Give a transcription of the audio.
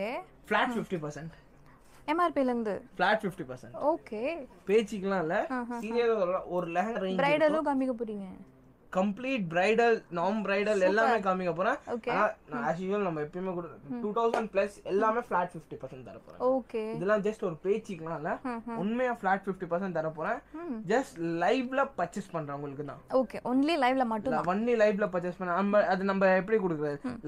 Flat fifty percent எம்ஆர்பிலேருந்து flat fifty percent okay பேச்சுக்கெலாம் இல்லை சீரியஸாக ஒரு லெஹங்கால ரேஞ்ச் பிரைடலும் காமிக்க போகிறீங்க கம்ப்ளீட் பிரைடல் நாம் பிரைடல் எல்லாமே காமிக்க போறேன் ஆஸ் யூஷுவல் நம்ம எப்பயுமே கூட டூ தௌசண்ட் பிளஸ் எல்லாமே ஃபிளாட் ஃபிஃப்டி பர்சன்ட் தர போறேன் ஓகே இதெல்லாம் ஜஸ்ட் ஒரு பேச்சுக்கலாம் இல்ல hmm, hmm. உண்மையா ஃபிளாட் ஃபிஃப்டி பர்சன்ட் தர போறேன் ஜஸ்ட் லைவ்ல பர்ச்சேஸ் உங்களுக்கு தான் ஓகே ஒன்லி லைவ்ல மட்டும் ஒன்லி லைவ்ல பர்ச்சேஸ் பண்ண நம்ம அது நம்ம எப்படி கொடுக்குறது